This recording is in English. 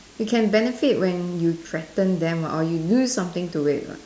you can benefit when you threaten them or you do something to it what